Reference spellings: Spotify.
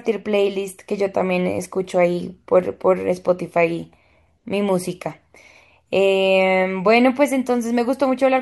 playlist que yo también escucho ahí por, por Spotify mi música. Em, bueno, pues entonces me gustó mucho hablar